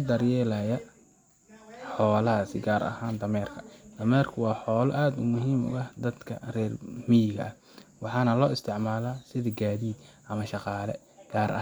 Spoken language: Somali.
daryeelay xolaha si gaar ahaan dameerka. dameerka waa xoolo aad muhiim ugu ah dadka reer miyiga, waxaana loo isticmaalaa sidii gaadiid ama shaqaale, gaar